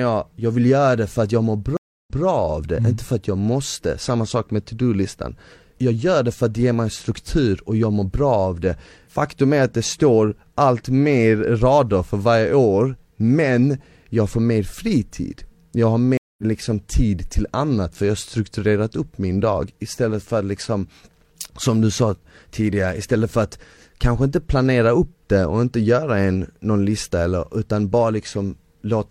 jag, jag vill göra det för att jag mår bra av det, mm. inte för att jag måste. Samma sak med to-do-listan. Jag gör det för att det ger mig struktur och jag mår bra av det. Faktum är att det står allt mer rader för varje år, men jag får mer fritid. Jag har mer liksom tid till annat för jag har strukturerat upp min dag istället för att liksom, som du sa tidigare, istället för att kanske inte planera upp det och inte göra en, någon lista eller, utan bara liksom låta